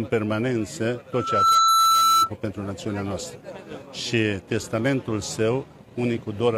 permanență, tot ceea ce Avram Iancu pentru națiunea noastră. Și testamentul său, unicul dor